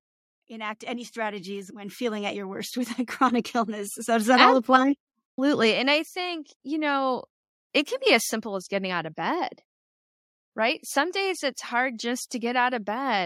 enact any strategies when feeling at your worst with a chronic illness. So does that all apply? Absolutely. And I think, you know, it can be as simple as getting out of bed, right? Some days it's hard just to get out of bed